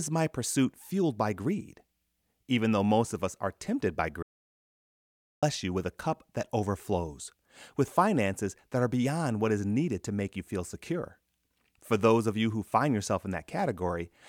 my pursuit fueled by greed? Even though most of us are tempted by greed, bless you with a cup that overflows, with finances that are beyond what is needed to make you feel secure. For those of you who find yourself in that category,